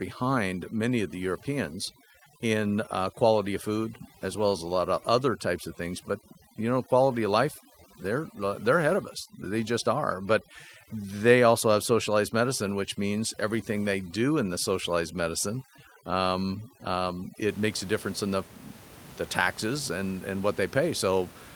behind many of the Europeans in uh, quality of food, as well as a lot of other types of things. But you know, quality of life, they're they're ahead of us. They just are. But they also have socialized medicine, which means everything they do in the socialized medicine, um, um, it makes a difference in the the taxes and, and what they pay. So